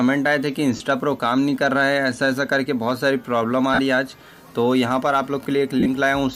comment आए थे कि इंस्टा प्रो काम नहीं कर रहा है ऐसा ऐसा करके बहुत सारी प्रॉब्लम आ रही है आज तो यहाँ पर आप लोग के लिए एक लिंक लाया हूँ उससे